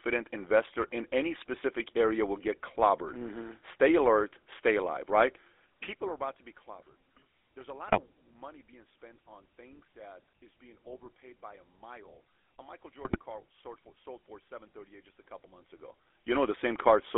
investor in any specific area will get clobbered. Mm-hmm. Stay alert, stay alive, right? people are about to be clobbered. There's a lot of money being spent on things that is being overpaid by a mile. A Michael Jordan car sold for, sold for 738 just a couple months ago. You know the same car